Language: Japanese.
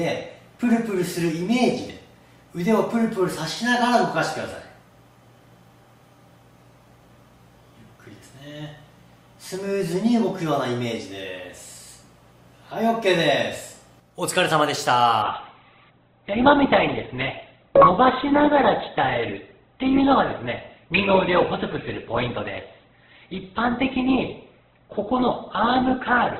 でプルプルするイメージで腕をプルプルさしながら動かしてくださいくりですねスムーズに動くようなイメージですはい OK ですお疲れ様でしたいや今みたいにですね伸ばしながら鍛えるっていうのがですね二の腕を細くするポイントです一般的にここのアームカー